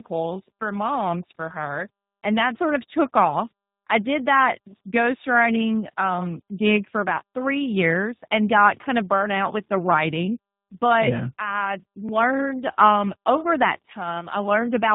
articles for moms for her. And that sort of took off. I did that ghostwriting um, gig for about three years and got kind of burnt out with the writing. But yeah. I learned um, over that time, I learned about